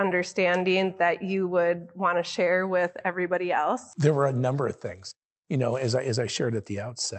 understanding that you would want to share with everybody else? There were a number of things. You know, as I, as I shared at the outset,